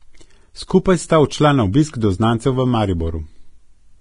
Skupaj sta odšla na obisk do znancev v Mariboru.